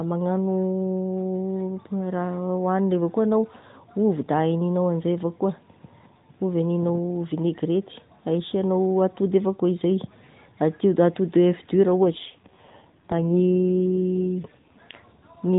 laha magnagno raha hoagniny avao koa agnao, ovy da ahinignao amin'izay avy akoa, ovy hagninignao vinaigrette de asinao atody avao akao izay, atod- atody oeuf dur ohatry, da gny gny